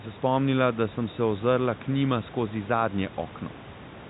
se spomnila, da sem se ozrla k njima skozi zadnje okno.